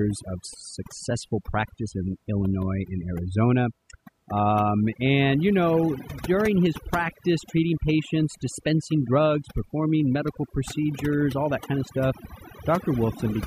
of successful practice in Illinois and Arizona. Um, and, you know, during his practice, treating patients, dispensing drugs, performing medical procedures, all that kind of stuff, Dr. Wolfson became